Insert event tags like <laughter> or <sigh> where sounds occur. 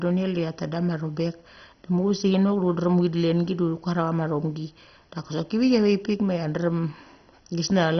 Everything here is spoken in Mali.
chadonel da cha tet da ma thombek. Muchaves <unintelligible> uthi drem utch delengi da uthi kuar tha ma thomgi. Da kisoki kivichi a vek pik ma cha drem, kisngia